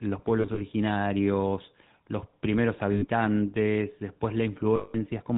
los pueblos originarios, los primeros habitantes, después la influencia. Es como